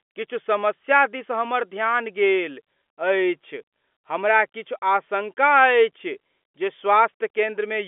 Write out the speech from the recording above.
किछु समस्या दिस हमर ध्यान गेल अछि । हमरा किछु आशङ्का अछि जे स्वास्थ्य केन्द्रमे